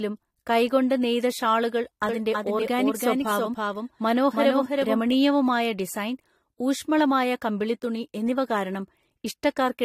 കൈകൊണ്ട് നെയ്ത ഷാളുകൾ അതിന്റെ ഓർഗാനിക് സ്വഭാവം, മനോഹരവും രമണീയവുമായ ഡിസൈൻ, ഊഷ്മളമായ കമ്പിളിത്തുണി എന്നിവ കാരണം ഇഷ്ടക്കാർക്കിടയിൽ